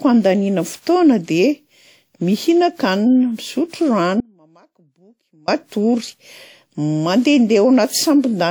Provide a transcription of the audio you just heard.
handaniana fotoana de: mihinan-kanina, misotro rano, matory, mandehandeha ao anaty sambon-danitra,